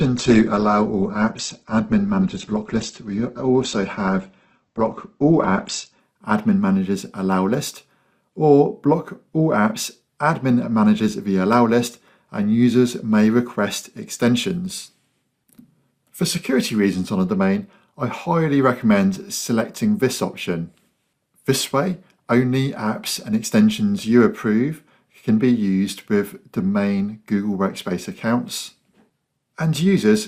to allow all apps, admin managers block list, we also have block all apps, admin managers allow list, or block all apps admin manages the allow list and users may request extensions. For security reasons on a domain, I highly recommend selecting this option. This way, only apps and extensions you approve can be used with domain Google Workspace accounts. And users